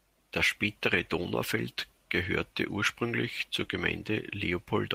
Das spätere Donaufeld gehörte ursprünglich zur Gemeinde Leopoldau.